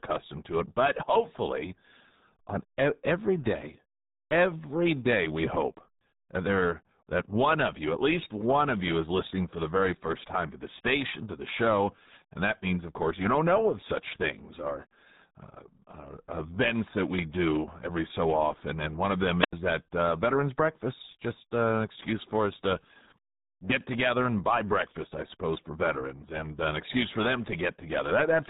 accustomed to it, but hopefully, on e- every day, every day, we hope that there that one of you, at least one of you, is listening for the very first time to the station, to the show, and that means, of course, you don't know of such things or. Uh, events that we do every so often, and one of them is that uh, Veterans Breakfast. Just uh, an excuse for us to get together and buy breakfast, I suppose, for veterans and an excuse for them to get together. That, that's